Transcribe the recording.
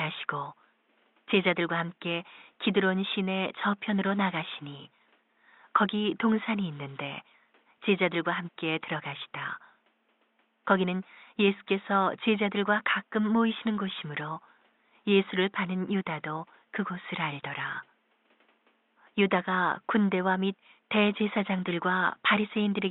하시고 제자들과 함께 기드론 시내 저편으로 나가시니 거기 동산이 있는데 제자들과 함께 들어가시다. 거기는 예수께서 제자들과 가끔 모이시는 곳이므로 예수를 파는 유다도 그곳을 알더라. 유다가 군대와 및 대제사장들과 바리새인들에게서